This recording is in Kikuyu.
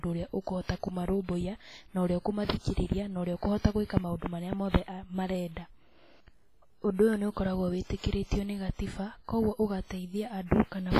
ũrĩa ũkũhota kũmarũbũiya, norĩa ũkũmathikĩrĩria, noria ũkũhota gwĩka maũndũ marĩa mothe marenda, ũndũ ũyũ nĩ ũkoragwo wĩtĩkĩrĩtio nĩ gatiba, koguo ũgateithia andũ kana